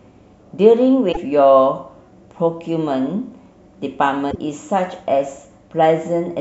dealing with your procurement department is such as pleasant